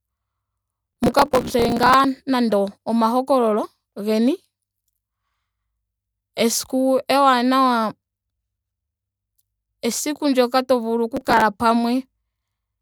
mu ka popye ngaa nando omahokololo geni. Esiku ewanawa esiku ndyoka to vulu oku kala pamwe